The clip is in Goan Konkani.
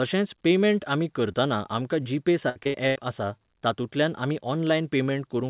तशेंच पेमेंण्ट आमी करताना आमकां जीपेसारकें ऍप आसा, तातूंतल्यान आमी ऑनलायन पेमेण्ट करूंक